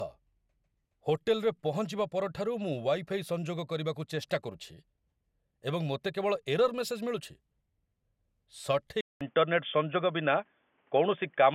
! ହୋଟେଲରେ ପହଞ୍ଚିବା ପରଠାରୁ ମୁଁ ୱାଇ ଫାଇ ସଂଯୋଗ କରିବାକୁ ଚେଷ୍ଟା କରୁଛି, ଏବଂ ମୋତେ କେବଳ ଏରର୍ ମେସେଜ୍ ମିଳୁଛି। ସଠିକ୍ ଇଣ୍ଟରନେଟ୍‌ ସଂଯୋଗ ବିନା କୌଣସି କାମ